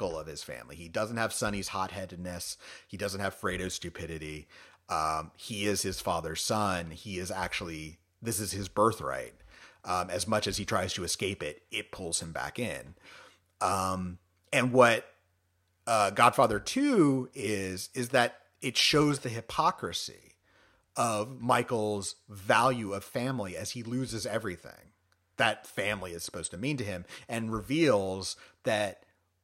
of his family. He doesn't have Sonny's hotheadedness. He doesn't have Fredo's stupidity. Um, he is his father's son. He is actually this is his birthright um, as much as he tries to escape it, it pulls him back in. Um, and what uh, Godfather 2 is, is that it shows the hypocrisy of Michael's value of family as he loses everything that family is supposed to mean to him and reveals that